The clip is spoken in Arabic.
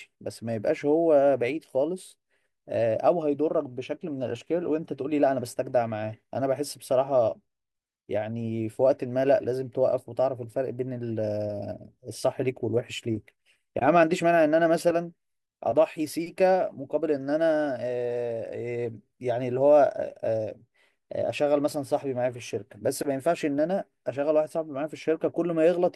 بس ما يبقاش هو بعيد خالص آه، او هيضرك بشكل من الاشكال وانت تقولي لا انا بستجدع معاه انا بحس بصراحة يعني في وقت ما لا لازم توقف وتعرف الفرق بين ال- الصح ليك والوحش ليك يعني أنا ما عنديش مانع ان انا مثلا اضحي سيكا مقابل ان انا آه، آه، يعني اللي هو آه، آه، اشغل مثلا صاحبي معايا في الشركه بس ما ينفعش ان انا اشغل واحد صاحبي معايا في الشركه كل ما يغلط